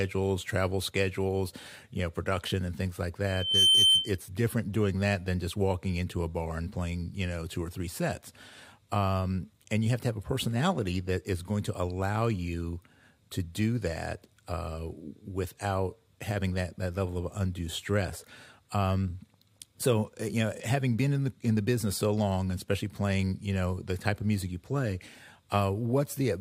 schedules, travel schedules, you know, production and things like that. There, it's it's different doing that than just walking into a bar and playing, you know, two or three sets. Um, and you have to have a personality that is going to allow you to do that uh, without having that that level of undue stress. Um, so you know, having been in the in the business so long, especially playing you know the type of music you play, uh, what's the